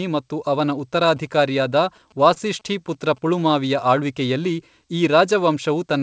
ಮತ್ತು ಅವನ ಉತ್ತರಾಧಿಕಾರಿಯಾದ ವಾಸಿಷ್ಠೀಪುತ್ರ ಪುಳುಮಾವಿಯ ಆಳ್ವಿಕೆಯಲ್ಲಿ ಈ ರಾಜವಂಶವು ತನ್ನ